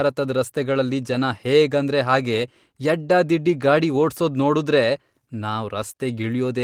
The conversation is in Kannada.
ಭಾರತದ್ ರಸ್ತೆಗಳಲ್ಲಿ ಜನ ಹೇಗಂದ್ರೆ ಹಾಗೇ ಯಡ್ಡಾದಿಡ್ಡಿ ಗಾಡಿ ಓಡ್ಸೋದ್ ನೋಡುದ್ರೆ ನಾವ್ ರಸ್ತೆಗಿಳ್ಯೋದೇ